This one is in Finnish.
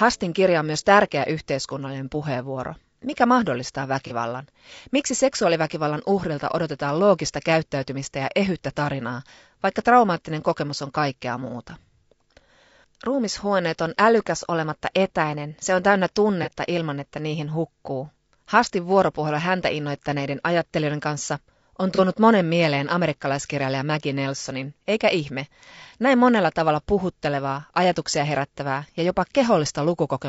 Hastin kirja on myös tärkeä yhteiskunnallinen puheenvuoro. Mikä mahdollistaa väkivallan? Miksi seksuaaliväkivallan uhrilta odotetaan loogista käyttäytymistä ja ehyttä tarinaa, vaikka traumaattinen kokemus on kaikkea muuta? Ruumishuoneet on älykäs olematta etäinen, se on täynnä tunnetta ilman, että niihin hukkuu. Hastin vuoropuhelu häntä innoittaneiden ajattelijoiden kanssa – on tuonut monen mieleen amerikkalaiskirjailija Maggie Nelsonin, eikä ihme. Näin monella tavalla puhuttelevaa, ajatuksia herättävää ja jopa kehollista lukukokemusta